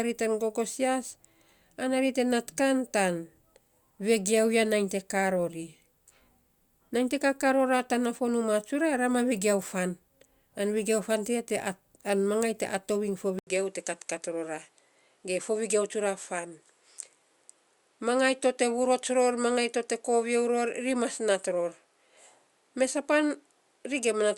a ri tan gogosias, ana ri te nat kan tan vegiau ya, nainy te kaa rori. Nainy te kakaa ror ra tan fo nuuma tsura ra ma vegiau fan. An vegiau fan tiya an mangai te atou iiny fo vegiau te katkat rora, ge fo vegiau tsura fan. Mangai to te vurots ror mangai to te kovio ror ri mas nat ror. Mesa pan ri gima nat